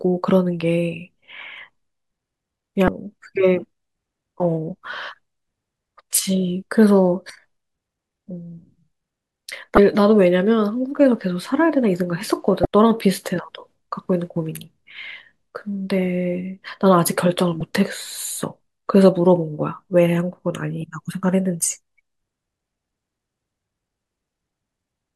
그러는 게 그냥 그게 어, 그렇지. 그래서 음, 왜, 나도 왜냐면 한국에서 계속 살아야 되나 이 생각 했었거든. 너랑 비슷해, 나도. 갖고 있는 고민이. 근데 나는 아직 결정을 못 했어. 그래서 물어본 거야. 왜 한국은 아니라고 생각했는지.